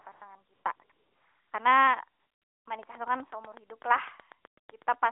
pasangan kita. Karena menikah tu kan seumur hidup lah, kita